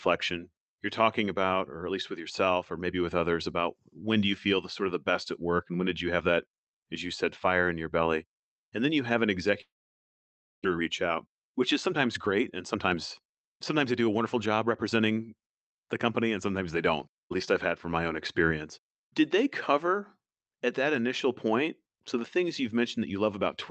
self-reflection you're talking about or at least with yourself or maybe with others about when do you feel the sort of the best at work and when did you have that as you said fire in your belly and then you have an executive reach out which is sometimes great and sometimes sometimes they do a wonderful job representing the company and sometimes they don't at least i've had from my own experience did they cover at that initial point so the things you've mentioned that you love about